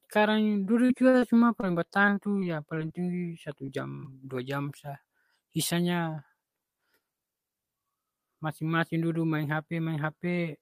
Skarang ni dudu jua cuma paleng bertahan tu ya paleng tinggi satu jam dua jam sa. Sisanya masing-masing dudu maeng hp maeng hp,